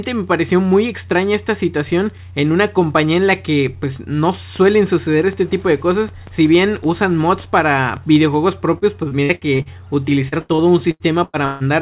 me pareció muy extraña esta situación en una compañía en la que pues no suelen suceder este tipo de cosas. Si bien usan mods para videojuegos propios, pues mira que utilizar todo un sistema para mandar